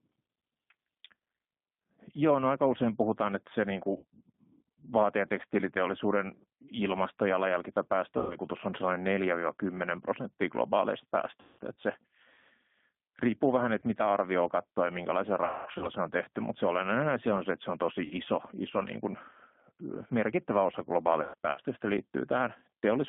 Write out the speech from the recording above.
Joo, no aika usein puhutaan, että se niin kuin vaate- ja tekstiiliteollisuuden ilmasto- ja tai päästövaikutus on sellainen 4-10 prosenttia globaaleista päästöistä, että se riippuu vähän, että mitä arvioa katsoa ja minkälaisella rajauksella se on tehty, mutta se olennainen asia on se, että se on tosi iso, iso niin kuin merkittävä osa globaaleista päästöistä liittyy tähän teollisuuden